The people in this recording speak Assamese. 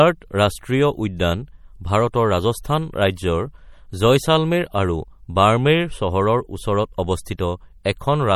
ৰাষ্ট্ৰীয় উদ্যান ভাৰতৰ ৰাজস্থান ৰাজ্যৰ জয়সলমেৰ আৰু বাৰ্মেৰ চহৰৰ ওচৰত অৱস্থিত এখন